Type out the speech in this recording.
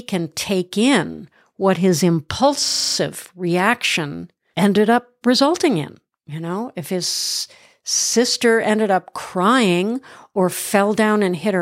can take in what his impulsive reaction ended up resulting in. You know, if his sister ended up crying or fell down and hit